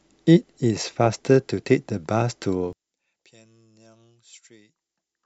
it is faster to take the bus to Peng Nguan Street